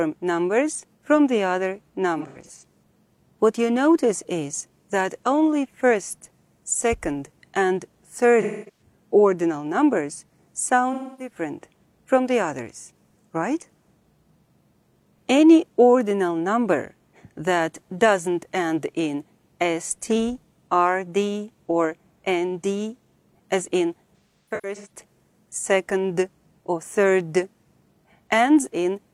numbers from the other numbers. What you notice is that only first, second and third ordinal numbers sound different from the others, right? Any ordinal number that doesn't end in st RD or ND, as in first, second, or third, ends in